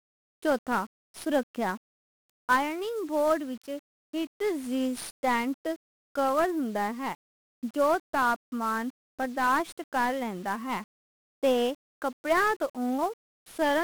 چوتھا، سُرَکھیا، ironing board وچ ہیٹ رِزیسٹنٹ کور ہوندا ہے۔ جو درجہ حرارت برداشت کر لیندا ہے۔ تے، کپڑیاں توں انگاں ساڑن